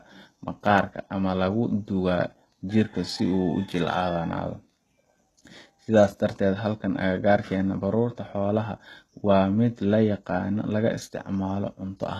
maqaarka ama lagu duugaa jirka si uu u jilcanado. Sidaas darteed, halkan agagaarkeenna, baruurta xoolaha waa mid la yaqaan, laga isticmaalo cunto